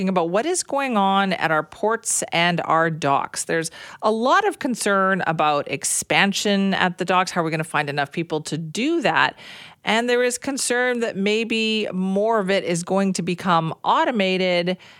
about what is going on at our ports and our docks. There's a lot of concern about expansion at the docks. How are we going to find enough people to do that? And there is concern that maybe more of it is going to become automated.